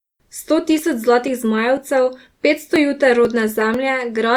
Sto tisoč zlatih zmajevcev, petsto juter rodne zemlje, grad